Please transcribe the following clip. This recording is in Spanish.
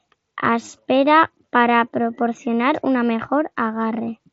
áspera para proporcionar un mejor agarre.